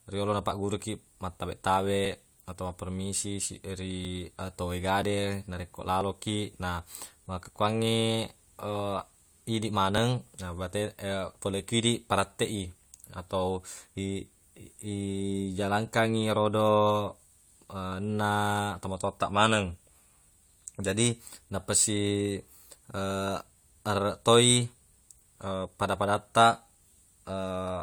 Riyolo napaggurukiq mattabe-tabe atau mappermisi si- ri atau egade narekko lalokiq. Na makkukuangnge idiq maneng na bate- pole ku idiq paratteq i atau i- ijalankangngi erodo anunna tomatowattaq maneng. Jadi nappasi areq toi pada-padattaq